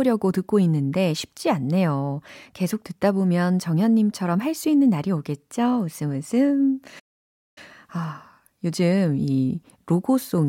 해보려고 듣고 있는데 쉽지 않네요. 계속 듣다 보면 정현님처럼 할 수 있는 날이 오겠죠? 웃음 웃음. 아, 요즘 이 로고송이